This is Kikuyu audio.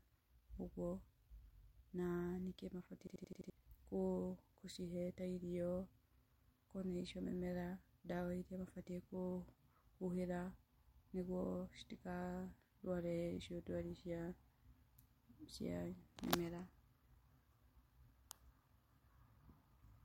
ũguo, na nĩ kĩĩ mabatiĩ gũcihe ta irio, korwo nĩ icio mĩmera, ndawa ĩrĩa mabatiĩ kũhuhĩra nĩguo citikarware icio ndwari cia mimera.